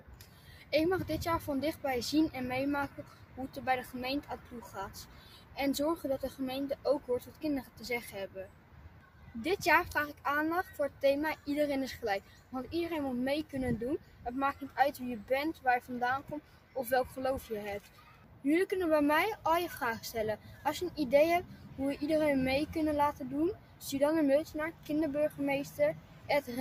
Ik mag dit jaar van dichtbij zien en meemaken hoe het er bij de gemeente aan toe gaat. En zorgen dat de gemeente ook hoort wat kinderen te zeggen hebben. Dit jaar vraag ik aandacht voor het thema Iedereen is gelijk. Want iedereen moet mee kunnen doen. Het maakt niet uit wie je bent, waar je vandaan komt of welk geloof je hebt. Jullie kunnen bij mij al je vragen stellen. Als je een idee hebt hoe we iedereen mee kunnen laten doen, stuur dan een mailtje naar kinderburgemeester.renken.nl